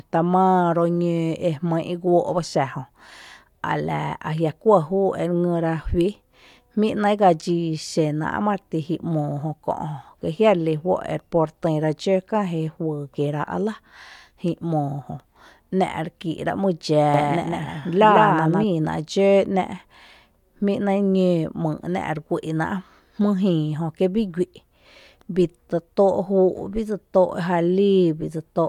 tamaaró’ ñǿǿ e jmýí’ guóó’ baxa jö ala ajia’ kuɇ júu ere tó’ rá juí jmí’ nɇɇ’ gaadxii xená’a’ mareti jïï ‘moo jö kö’ kí jia’ relí juó’ repóre tïra dxǿ kää jéeé juyy kieerá’ lⱥ jïï ‘moo jö, ‘ná’ re kíirá’ ´myy’ dxⱥⱥ, ‘ná’ Relaaná’a’ miiná’ dxǿ ‘bá’ jmí’ ‘nɇɇ ñǿǿ ‘myy’ ‘ná’ Re guý’ Ná’ jmýy jïi jö kí bii guy’ bii dse tóo’ Júu’ bii dse tóo’ eja líi